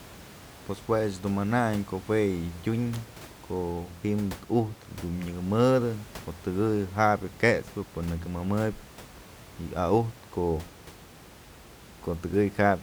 Pues juëch dun manayn ko'o jue yë tyunko'o ji'im ujt's dun nyëkë mëdë ko'o tëkëy jabyë ket'spë pues nëkë mëmëbyë y a'ujtë ko'o tëkëy jabyë